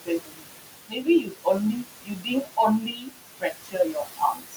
say to him maybe you only you didn't only fracture your arm